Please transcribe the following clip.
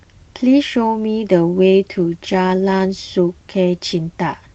please show me the way to Jalan Sukachita